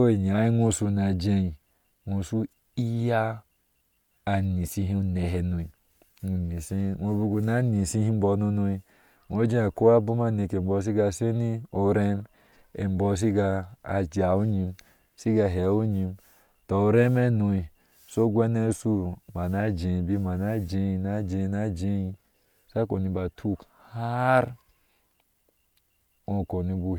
inyaa ewɔɔ shu na jee wɔɔ inyshihe unee, hano nishihe wɔɔ bik una nishi him bɔɔ nono wujre akwan abom aneke bɔɔ shiga sheni oram embɔɔ shiga ajawe nyim shiga hewuyin, tɔ oram hano sho gyan oshu a mana jae bik mana jee najee najee she kpeni batuk har wɔɔ kpenu ba